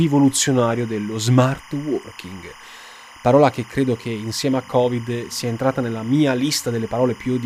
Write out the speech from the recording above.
rivoluzionario dello smart working. Parola che credo che insieme a Covid sia entrata nella mia lista delle parole più